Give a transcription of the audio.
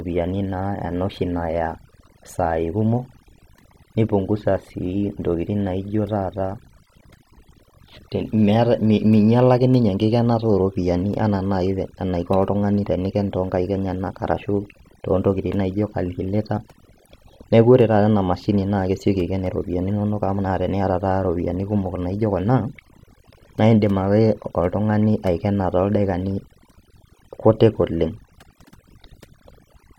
oropiyiani naa enoshi naya isai kumok nipungusa sii intokiting naijio taata te mei meinyialaki ninye enkikenata oropiyiani anaa naaji enaiko oltung'ani eniken tonkaik enyenak arashu tontokiting naijio calculator neku ore taata ena mashini naa kesioki aiken iropiyiani inonok amu teniyata taata iropiyiani kumok naijio kuna naindim ake oltung'ani aikena toldaikini kutik oleng.